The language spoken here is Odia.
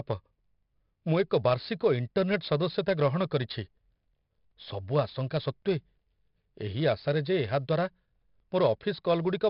ମୁଁ ଏକ ବାର୍ଷିକ ଇଣ୍ଟରନେଟ୍ ସଦସ୍ୟତା ଗ୍ରହଣ କରିଛି, ସବୁ ଆଶଙ୍କା ସତ୍ତ୍ୱେ ଏହି ଆଶାରେ ଯେ ଏହା ଦ୍ଵାରା ମୋର ଅଫିସ୍ କଲ୍‌ଗୁଡ଼ିକ